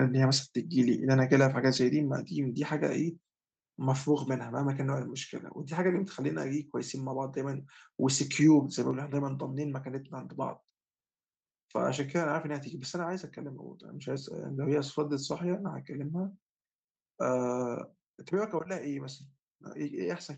ان هي مثلا تجيلي ان انا جالها في حاجات زي دي ما دي دي حاجه ايه مفروغ منها مهما كان نوع المشكله ودي حاجه اللي بتخلينا ايه كويسين مع بعض دايما وسكيور زي ما بيقولوا إحنا دايما ضامنين مكانتنا عند بعض فعشان كده انا عارف انها هتيجي بس انا عايز اتكلم برضه انا مش عايز يعني لو هي فضلت صاحيه انا هكلمها آه... انت رأيك اقول لها ايه مثلا ايه, إيه احسن